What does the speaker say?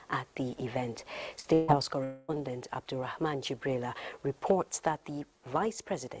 at the event. State House correspondent Abdurrahman Jibrila reports that the Vice President,